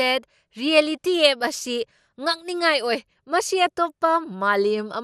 Reality app ꯑꯁꯤ ꯉꯛꯅꯤꯡꯉꯥꯏ ꯑꯣꯏ꯫ ꯃꯁꯤ ꯑꯇꯣꯞꯄ ꯃꯥꯂꯦꯝ